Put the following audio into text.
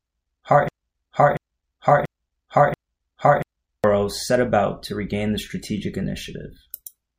Marlborough set about to regain the strategic initiative.